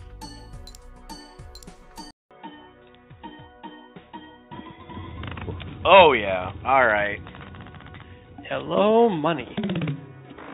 Oh yeah, alright. Hello, money.